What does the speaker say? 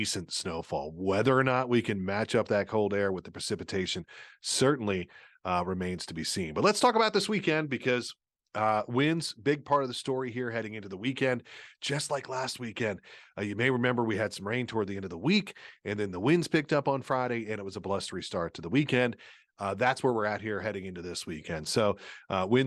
decent snowfall. Whether or not we can match up that cold air with the precipitation certainly uh, remains to be seen. But let's talk about this weekend because uh, big part of the story here heading into the weekend just like last weekend uh, you may remember we had some rain toward the end of the week and then the winds picked up on friday and it was a blustery start to the weekend uh, that's where we're at here heading into this weekend. So uh, winds